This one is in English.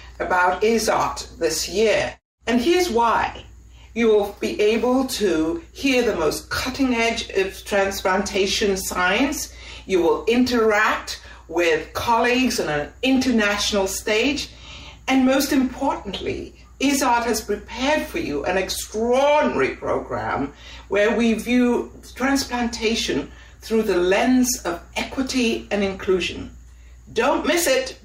about ESOT this year. And here's why. You will be able to hear the most cutting edge of transplantation science. You will interact with colleagues on an international stage. And most importantly, ESOT has prepared for you an extraordinary program where we view transplantation through the lens of equity and inclusion. Don't miss it,